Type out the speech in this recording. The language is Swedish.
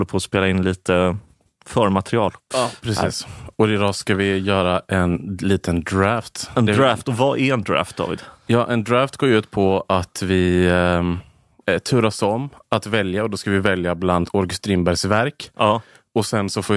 på att spela in lite förmaterial. Ja, precis. Här. Och idag ska vi göra en liten draft. En draft. Och vad är en draft, David? Ja, en draft går ut på att vi eh eh, turas om att välja och då ska vi välja bland August Strindbergs verk. Ja. Och sen så får